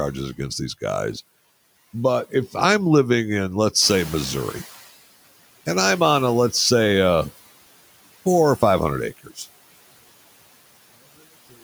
charges against these guys. But if I'm living in, let's say, Missouri, and I'm on a let's say uh, four or five hundred acres all right, uh, that's a